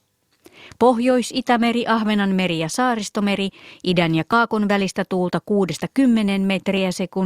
Pohjois-Itämeri, Ahvenanmeri ja Saaristomeri, idän ja kaakon välistä tuulta 6-10 metriä